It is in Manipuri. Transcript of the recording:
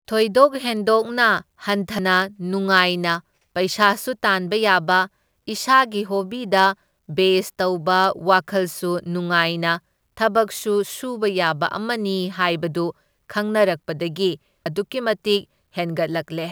ꯊꯣꯏꯗꯣꯛ ꯍꯦꯟꯗꯣꯛꯅ ꯍꯟꯊꯗꯅ ꯅꯨꯉꯥꯏꯅ ꯄꯩꯁꯥꯁꯨ ꯇꯥꯟꯕ ꯌꯥꯕ, ꯏꯁꯥꯒꯤ ꯍꯣꯕꯤꯗ ꯕꯦꯖ ꯇꯧꯕ ꯋꯥꯈꯜꯁꯨ ꯅꯨꯉꯥꯏꯅ ꯊꯕꯛꯁꯨ ꯁꯨꯕ ꯌꯥꯕ ꯑꯃꯅꯤ ꯍꯥꯏꯕꯗꯨ ꯈꯪꯅꯔꯛꯄꯗꯒꯤ ꯑꯗꯨꯛꯀꯤ ꯃꯇꯤꯛ ꯍꯦꯟꯒꯠꯂꯛꯂꯦ꯫